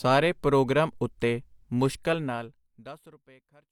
ਸਾਰੇ ਪਰੋਗਰਾਮ ਉਤੇ ਮੁਸ਼ਕਲ ਨਾਲ ਦਸ ਰੁਪਏ ਖਰਚ